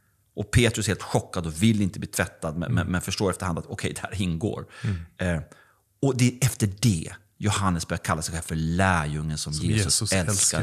Och Petrus är helt chockad och vill inte bli tvättad, men, men, mm. men förstår efterhand att okej, okay, det här ingår. Mm. Eh, och det är efter det Johannes börjar kalla sig själv för lärjungen som, som Jesus, Jesus älskade.